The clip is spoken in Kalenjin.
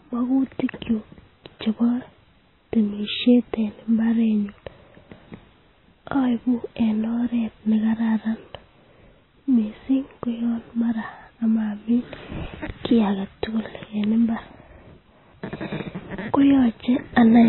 mokutik kyuk chebo temishet en imabrenyun oibu en oret nekararan missing ko mara yon omoi amin ki agetutuk en imbar koyoche anai